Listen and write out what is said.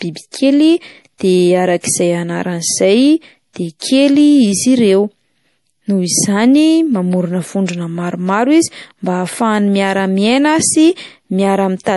bibikely de arak'izay anarany izay de kely izy ireo, noho izany mamorona vondrona maromaro izy mba ahafahany miara-miaina sy miara-mitady